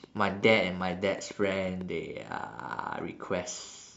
my dad and my dad's friend they uh request